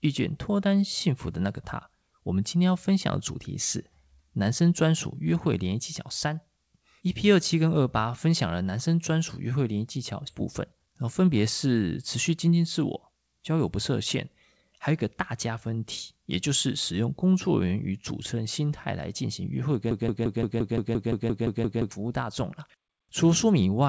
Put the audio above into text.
遇见脱单幸福的那个他。我们今天要分享的主题是男生专属约会联谊技巧三。一 P 二七跟二八分享了男生专属约会联谊技巧部分，然后分别是持续精进自我，交友不设限。还有一个大加分题，也就是使用工作人员与主持人心态来进行约会跟服务大众了。除了说明以